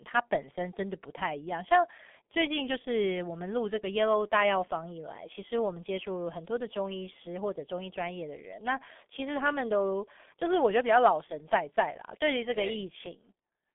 它本身真的不太一样。像最近就是我们录这个 Yellow 大药房以来，其实我们接触很多的中医师或者中医专业的人，那其实他们都就是我觉得比较老神在在啦，对于这个疫情。